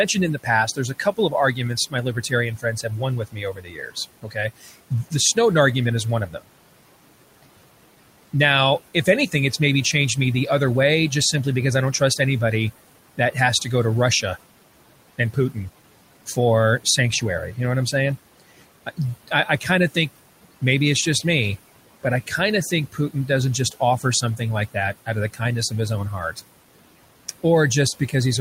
mentioned in the past, there's a couple of arguments my libertarian friends have won with me over the years. Okay. The Snowden argument is one of them. Now, if anything, it's maybe changed me the other way just simply because I don't trust anybody that has to go to Russia and Putin for sanctuary. You know what I'm saying? I, I, I kind of think maybe it's just me, but I kind of think Putin doesn't just offer something like that out of the kindness of his own heart or just because he's